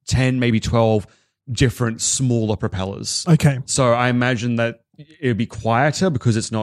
10, maybe 12 different smaller propellers. Okay. So I imagine that it would be quieter because it's not